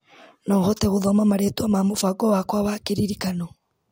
No ũhote gũthoma marĩtwa ma mũbango wakwa wa kĩririkano.